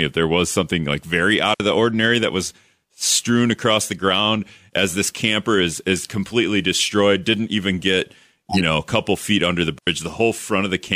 if there was something like very out of the ordinary that was strewn across the ground as this camper is is completely destroyed. Didn't even get you know a couple feet under the bridge. The whole front of the